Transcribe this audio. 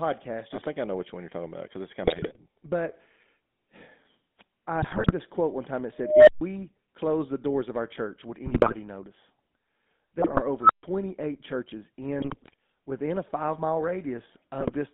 podcast. I think I know which one you're talking about because it's kind of hidden. but I heard this quote one time. It said, we close the doors of our church, would anybody notice?" There are over 28 churches in within a five mile radius of this